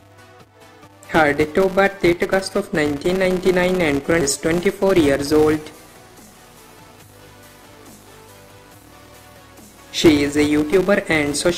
Her date of birth 8 August of 1999 and currently is 24 years old. She is a YouTuber and social